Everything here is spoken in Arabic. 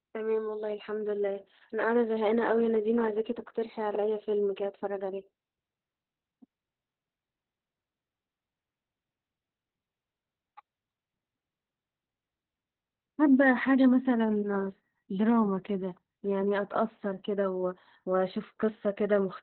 تمام والله الحمد لله انا قاعده زهقانه قوي يا نادين وعايزاكي تقترحي عليا فيلم كده اتفرج عليه حابة حاجة مثلا دراما كده يعني أتأثر كده و... وأشوف قصة كده